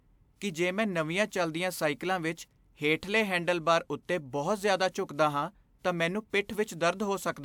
ਕਿ ਜੇ ਮੈਂ ਨਵੀਆਂ ਚੱਲਦੀਆਂ ਸਾਈਕਲਾਂ ਵਿੱਚ ਹੇਠਲੇ ਹੈਂਡਲਬਾਰ ਉੱਤੇ ਬਹੁਤ ਜ਼ਿਆਦਾ ਝੁਕਦਾ ਹਾਂ ਤਾਂ ਮੈਨੂੰ ਪਿੱਠ ਵਿਚ ਦਰਦ ਹੋ ਸਕਦਾ